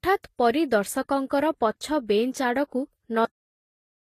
ହଠାତ୍ ପରିଦର୍ଶକଙ୍କର ପଛ ବେଂଚ୍ ଆଡ଼କୁ